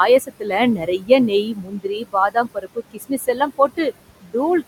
பாயசத்துல நெறைய்ய நெய், முந்திரி பாதாம் பருப்பு, கிஸ்மிஸ் எல்லாம் போட்டு தூள்